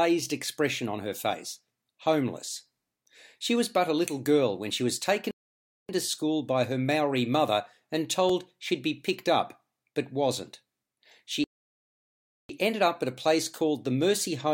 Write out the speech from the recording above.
glazed expression on her face, homeless. She was but a little girl when she was taken to school by her Maori mother and told she'd be picked up, but wasn't. She ended up at a place called the Mercy Home